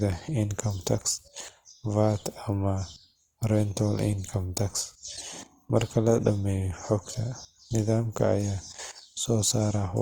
iyo ururada samafalka kuwaas oo si toos